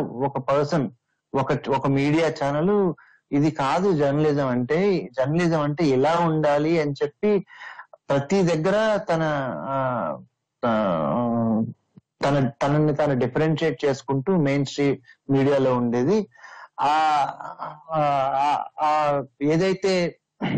ఒక పర్సన్ ఒక ఒక మీడియా ఛానల్ ఇది కాదు జర్నలిజం అంటే జర్నలిజం అంటే ఇలా ఉండాలి అని చెప్పి ప్రతి దగ్గర తన తన తనని తాను డిఫరెన్షియేట్ చేసుకుంటూ మెయిన్ స్ట్రీ మీడియాలో ఉండేది ఆ ఏదైతే